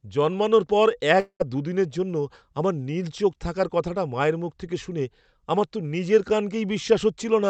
জন্মানোর পর এক দু'দিনের জন্য আমার নীল চোখ থাকার কথাটা মায়ের মুখ থেকে শুনে আমার তো নিজের কানকেই বিশ্বাস হচ্ছিল